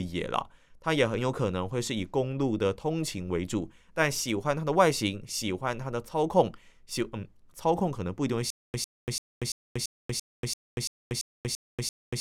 野了，它也很有可能会是以公路的通勤为主。但喜欢它的外形，喜欢它的操控，喜嗯操控可能不一定会喜